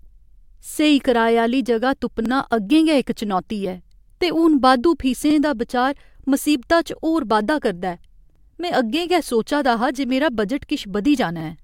स्हेई कराए आह्‌ली जगह तुप्पना अग्गें गै इक चुनौती ऐ, ते हून बाद्धू फीसें दा बिचार मसीबता च होर बाद्धा करदा ऐ। में अग्गें गै सोचा दा हा जे मेरा बजट किश बधी जाना ऐ।